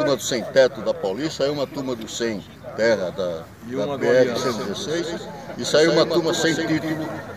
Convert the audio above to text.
turma do Sem Teto da Paulista, saiu uma turma do Sem Terra da, da BR-116 e saiu uma turma sem título